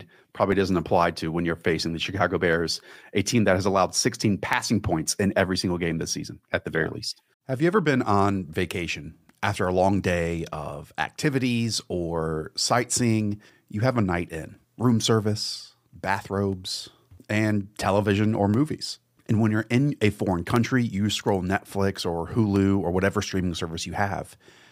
probably doesn't apply to when you're facing the Chicago Bears, a team that has allowed 16 passing points in every single game this season, at the very least. Have you ever been on vacation after a long day of activities or sightseeing you have a night in room service, bathrobes, and television or movies. And when you're in a foreign country, you scroll Netflix or Hulu or whatever streaming service you have,